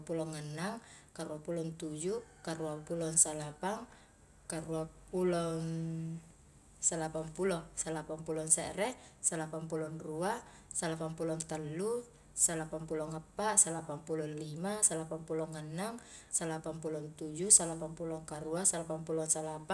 pulo annang, karua pulo tuju, karua pulo salapang, karua pulong salapang pulo, salapang pulo se're, salapang pulo rua, salapang pulo tallu, salapang pulo appa, salapang pulo lima, salapang pulo annang, salapang pulo tuju, salapang pulo karua, salapang pulo salapang,